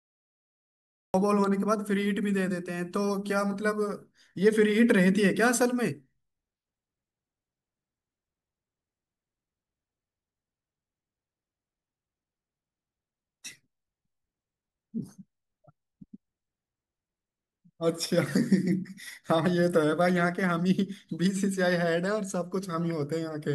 ball होने के बाद फ्री हिट भी दे देते हैं तो क्या मतलब ये फ्री हिट रहती है क्या असल में अच्छा हाँ ये तो है भाई यहाँ के हम ही बीसीसीआई हेड है और सब कुछ हम ही होते हैं यहाँ के